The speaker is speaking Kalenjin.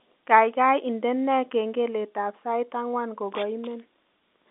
Gaigai indene kengeletab sait angwan kogaimen